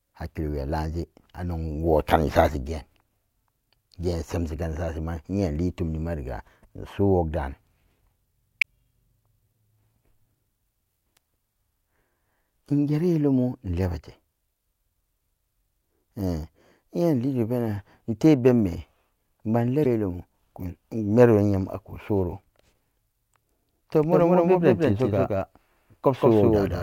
Hakkilo we alaje nok nwo kani sashi gen, gen semsi kani sasuman nye inli tum nimariga nso wok'dan, in gere lumo in lebbete ehn inye inliribena inte bebme inban lebbe lumo kun-meriron yam aku soro ton modonbo bebden teso ga nkupso wok da